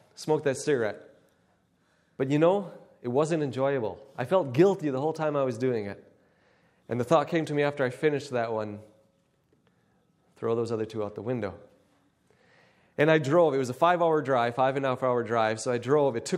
smoked that cigarette. But you know, it wasn't enjoyable. I felt guilty the whole time I was doing it. And the thought came to me after I finished that one throw those other two out the window. And I drove. It was a five hour drive, five and a half hour drive. So I drove. It took